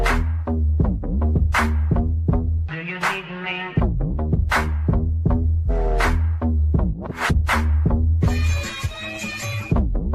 Do you need me?